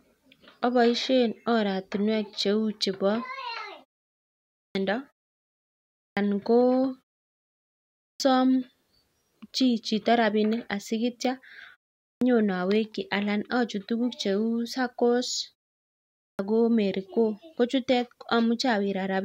Oboisien oratinwek cheu chebo besendo anan ko osom chi chito rabinik asigityan anyon oweki alan ochut tuguk cheu [saccos] ko [ Merry go] kochutet amuche awirat